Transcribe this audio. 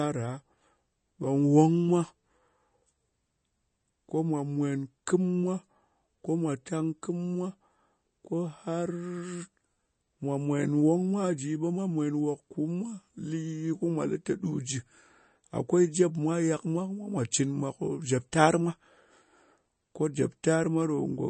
ɗar ɗa, ɓa wong mwa, ko mwa mweng kimmwa, ko mwo tang kɨm mwa, ko harr mwa mwen wong mwa ji ɓa mwa mwen wok kum mwa li koma lita ɗu ji a kwai jep mwa yak mwa mwa cin ko cep tak mwa, ko jep tarmu ɗo go